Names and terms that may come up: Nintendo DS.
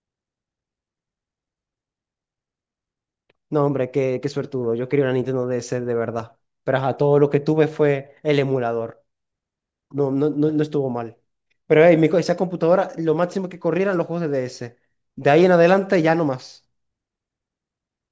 No, hombre, qué, qué suertudo. Yo quería una Nintendo DS de verdad. Pero ajá, todo lo que tuve fue el emulador. No, no, no, no estuvo mal. Pero ey, mi co- esa computadora, lo máximo que corría eran los juegos de DS. De ahí en adelante ya no más.